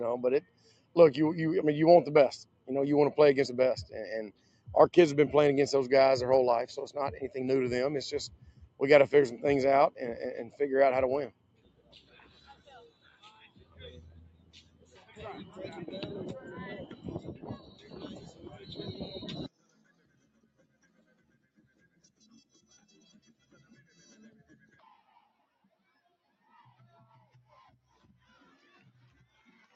know. But it, look, you, you, I mean, you want the best. You know, you want to play against the best. And, and our kids have been playing against those guys their whole life, so it's not anything new to them. It's just we got to figure some things out and, and figure out how to win.